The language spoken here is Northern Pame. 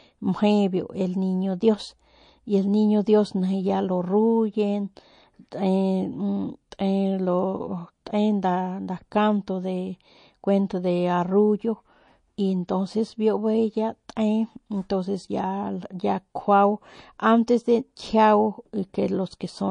mje el niño dios y el niño dios nijiy ya lo arrullen te lo te nda canto kuent de arruyo y entonces biu bijiy ya te entonces bijiy ya kjuau antes de njisu y los que son